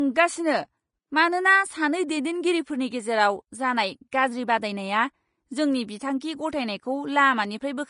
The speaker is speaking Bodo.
जोंगासिनो मानोना सानै दैदेनगिरिफोरनि गेजेराव जानाय गाज्रि बादायनाया जोंनि बिथांखि गथायनायखौ लामानिफ्राय